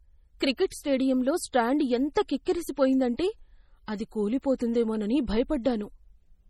Cricket స్టేడియంలో stand ఎంత కిక్కిరిసిపోయిందంటే, అది కూలిపోతుందేమోనని భయపడ్డాను.